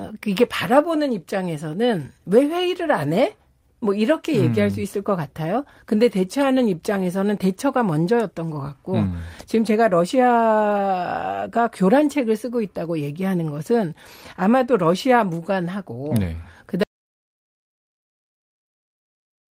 이게 바라보는 입장에서는 왜 회의를 안 해? 뭐 이렇게 얘기할 음. 수 있을 것 같아요. 근데 대처하는 입장에서는 대처가 먼저였던 것 같고 음. 지금 제가 러시아가 교란책을 쓰고 있다고 얘기하는 것은 아마도 러시아 무관하고 네. 그다음에 외통위원장